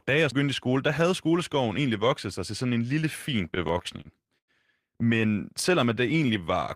da jeg begyndte i skole, der havde skoleskoven egentlig vokset sig til sådan en lille fin bevoksning. Men selvom det egentlig var